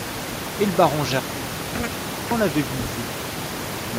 Et le baron Germain, quand l'avez-vous vu ?